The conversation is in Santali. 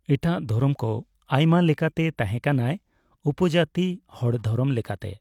ᱮᱴᱟᱜ ᱫᱷᱚᱨᱚᱢ ᱠᱚ ᱟᱭᱢᱟᱞᱮᱠᱟᱛᱮ ᱛᱟᱦᱮᱸᱠᱟᱱᱟᱭ ᱩᱯᱡᱟᱹᱛᱤ ᱦᱚᱲ ᱫᱷᱚᱨᱚᱢ ᱞᱮᱠᱟᱛᱮ᱾